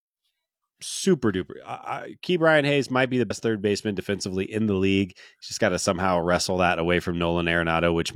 super duper. I, I, Ke'Bryan Hayes might be the best third baseman defensively in the league. He's just got to somehow wrestle that away from Nolan Arenado, which